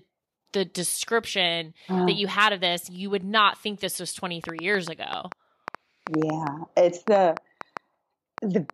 the description that you had of this, you would not think this was 23 years ago. Yeah, it's the the